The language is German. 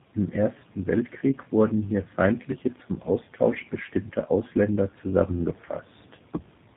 Im Ersten Weltkrieg wurden hier feindliche, zum Austausch bestimmte Ausländer zusammengefasst.